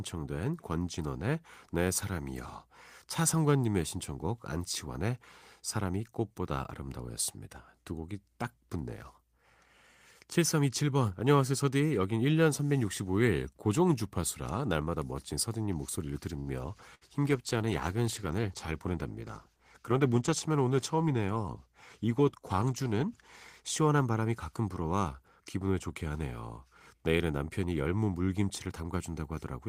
신청된 권진원의 내 사람이여 차상관님의 신청곡 안치환의 사람이 꽃보다 아름다워였습니다. 두 곡이 딱 붙네요. 7327번 안녕하세요 서디 여긴 1년 365일 고정 주파수라 날마다 멋진 서디님 목소리를 들으며 힘겹지 않은 야근 시간을 잘 보낸답니다 그런데 문자 치면 오늘 처음이네요 이곳 광주는 시원한 바람이 가끔 불어와 기분을 좋게 하네요. 내일은 남편이 열무 물김치를 담가준다고 하더라고요.